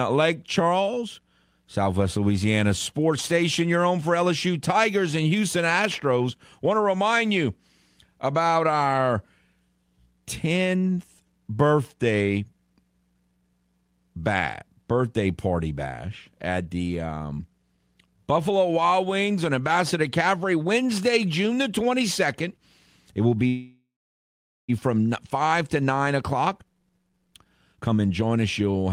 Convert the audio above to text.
Lake Charles, Southwest Louisiana Sports Station. Your home for LSU Tigers and Houston Astros. Want to remind you about our 10th birthday bat, birthday party bash at the um, Buffalo Wild Wings on Ambassador Caffery Wednesday, June the 22nd. It will be from 5 to 9 o'clock. Come and join us. You'll